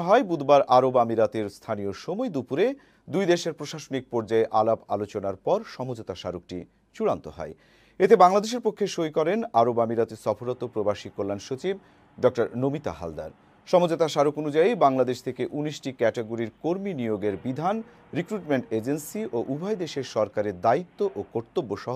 হয় বুধবার আরব আমিরাতের স্থানীয় সময় দুপুরে দুই দেশের প্রশাসনিক পর্যায়ে আলাপ আলোচনার পর সমঝোতা স্মারকটি চূড়ান্ত হয় এতে বাংলাদেশের পক্ষে সই করেন আরব আমিরাতে সফররত প্রবাসী কল্যাণ সচিব ডক্টর নমিতা হালদার সমঝোতা স্মারক অনুযায়ী বাংলাদেশ থেকে উনিশটি ক্যাটাগরির কর্মী নিয়োগের বিধান রিক্রুটমেন্ট এজেন্সি ও উভয় দেশের সরকারের দায়িত্ব ও কর্তব্যসহ